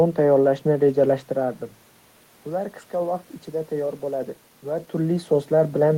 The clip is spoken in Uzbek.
tayyorlashni rejalashtirardim. Ular qisqa vaqt ichida tayyor bo‘ladi va turli soslar bilan